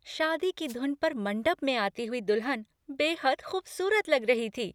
शादी की धुन पर मंडप में आती हुई दुल्हन बेहद खूबसूरत लग रही थी।